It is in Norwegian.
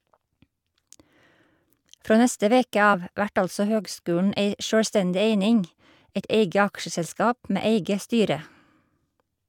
Frå neste veke av vert altså høgskulen ei sjølvstendig eining , eit eige aksjeselskap med eige styre.